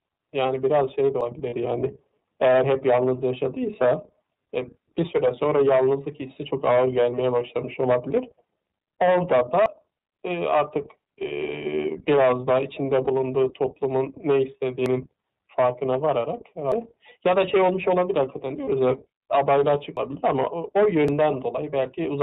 yani biraz şey de olabilir yani. Eğer hep yalnız yaşadıysa e, bir süre sonra yalnızlık hissi çok ağır gelmeye başlamış olabilir. Orada da e, artık e, biraz daha içinde bulunduğu toplumun ne istediğinin farkına vararak herhalde ya da şey olmuş olabilir hakikaten diyoruz ya adaylar çıkmış olabilir ama o, o yönünden dolayı belki